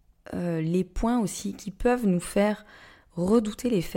euh, les points aussi qui peuvent nous faire redouter les